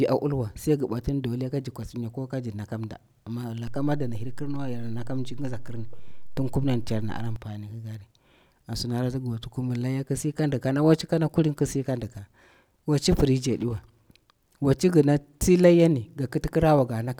a ulwa, sai gi bwatini dole ka ji kwasimya, ko ka ji naka mda. mi lakama dana hir kirniwa yarana laka mji ngiza kirni tin kumni anti yana anpani kikari an suna hara tigi wuti Kumur layya kisi kandiki ka na waci kana kulin kisi kandika waci firiji diwa waci gina tsi layani ga kiti kirawa ga naka